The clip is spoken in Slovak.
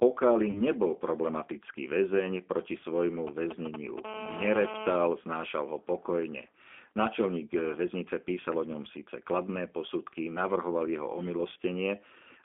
Okáli nebol problematický väzeň proti svojmu väzneniu. Nereptal, znášal ho pokojne. Náčelník väznice písal o ňom síce kladné posudky, navrhoval jeho omilostenie,